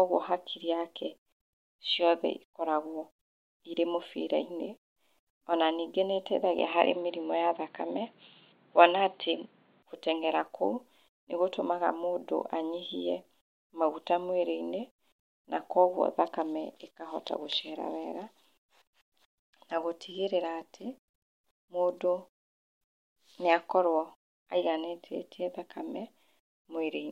akuoguo hakiri yake ciothe ikoragwo irĩ mũbira-inĩ. Ona ningĩ nĩ ĩteithagia harĩ mĩrimũ ya thakame kuona ati gũteng'era kũu nĩ gũtũmaga mũndũ anyihie maguta mwĩrĩ-inĩ na koguo thakame ĩkahota gũcera wega na gũtigĩrĩra atĩ mũndũ nĩ akorwo aiganĩtie thakame mwĩrĩ-inĩ.